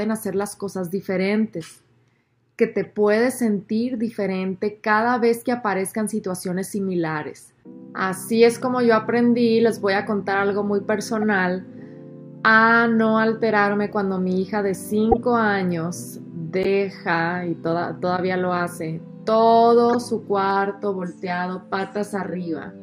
hacer las cosas diferentes, que te puedes sentir diferente cada vez que aparezcan situaciones similares. Así es como yo aprendí, les voy a contar algo muy personal, a no alterarme cuando mi hija de 5 años deja, y todavía lo hace, todo su cuarto volteado patas arriba,